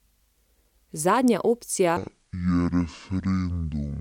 Zadnja opcija je referendum.